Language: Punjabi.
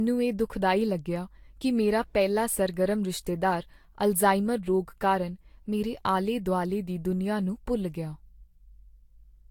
ਮੈਨੂੰ ਇਹ ਦੁਖਦਾਈ ਲੱਗਿਆ ਕੀ ਮੇਰਾ ਪਹਿਲਾਂ ਸਰਗਰਮ ਰਿਸ਼ਤੇਦਾਰ ਅਲਜ਼ਾਈਮਰ ਰੋਗ ਕਾਰਨ ਮੇਰੇ ਆਲੇ ਦੁਆਲੇ ਦੀ ਦੁਨੀਆਂ ਨੂੰ ਭੁੱਲ ਗਿਆ।